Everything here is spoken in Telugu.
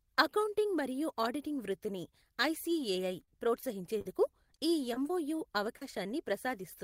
అకౌంటింగ్ మరియు ఆడిటింగ్ వృత్తి ని ఐసిఎఐ ప్రోత్సహించేందుకు ఈ ఎంఓయూ అవకాశాన్ని ప్రసాదిస్తుంది.